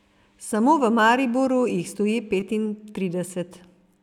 Samo v Mariboru jih stoji petintrideset.